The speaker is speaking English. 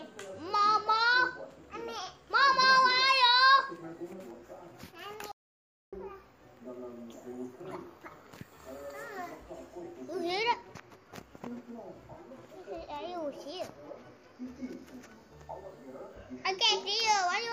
Mama! it. Are you here? Okay, see you. What do you